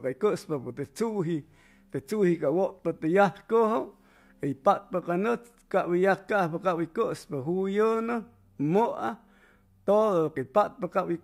cay cʉspapʉ te tzuji te tzuji tecap wʉtpa te yajcʉjʉ hʉy patpa ca nʉtz cap hʉy yacajpa cap hʉy cʉspa juyʉnʉ, mʉa todo lo que hʉy patpa cap hʉy